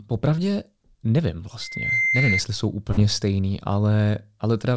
popravdě Nevím vlastně. Nevím, jestli jsou úplně stejný, ale, ale teda